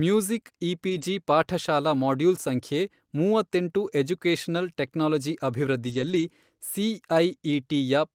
music EPG Pathshala module ಸಂಖ್ಯೆ ಮೂವತ್ತೆಂಟು educational technology ಅಭಿವೃದ್ಧಿಯಲ್ಲಿ, ಸಿಐಇಟಿಯ